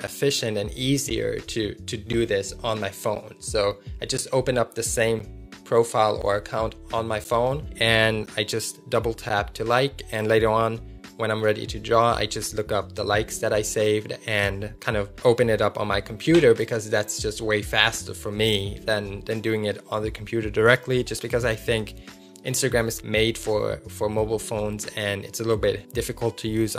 efficient and easier to, to do this on my phone. So I just open up the same profile or account on my phone and I just double tap to like and later on when I'm ready to draw, I just look up the likes that I saved and kind of open it up on my computer because that's just way faster for me than, than doing it on the computer directly, just because I think Instagram is made for, for mobile phones and it's a little bit difficult to use